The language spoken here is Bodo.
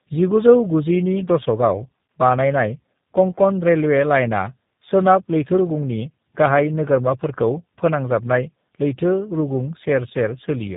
1990 नि दशकआव बानायनाय कंकण रेलवे लाइनआ सोनाब लैथोरुगुंनि गाहाय नोगोरमाफोरखौ फोनांजाबनाय लैथोरुगुं सेर सेर सोलियो।